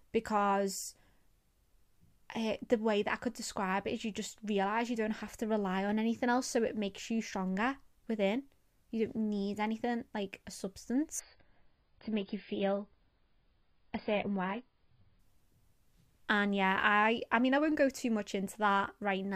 because eh, the way that I could describe it is you just realize you don't have to rely on anything else, so it makes you stronger within. You don't need anything like a substance to make you feel a certain way. And yeah, I I mean I won't go too much into that right